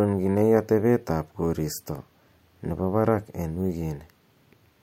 kii nei atebtab koristo nebo barak en wigini